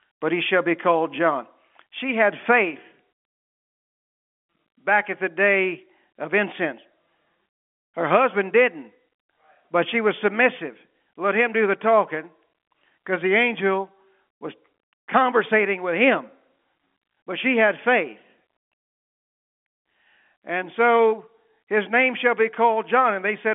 but he shall be called John. She had faith back at the day of incense. Her husband didn't, but she was submissive. Let him do the talking because the angel was conversating with him. But she had faith. And so his name shall be called John. And they said